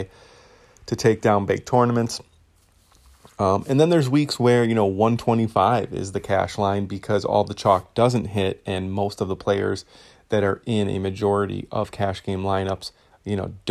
to take down big tournaments um, and then there's weeks where you know 125 is the cash line because all the chalk doesn't hit and most of the players that are in a majority of cash game lineups you know